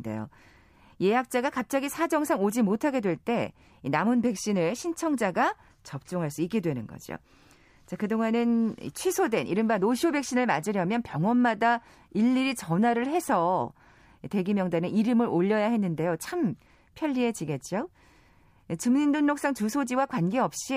되는데요. 예약자가 갑자기 사정상 오지 못하게 될 때 남은 백신을 신청자가 접종할 수 있게 되는 거죠. 자, 그동안은 취소된 이른바 노쇼 백신을 맞으려면 병원마다 일일이 전화를 해서 대기 명단에 이름을 올려야 했는데요. 참 편리해지겠죠? 주민등록상 주소지와 관계없이